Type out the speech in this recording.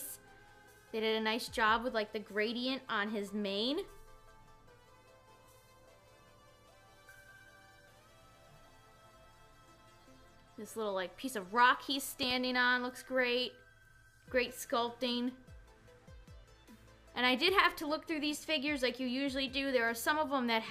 They did a nice job with like the gradient on his mane. This little like piece of rock he's standing on looks great. Great sculpting. And I did have to look through these figures like you usually do. There are some of them that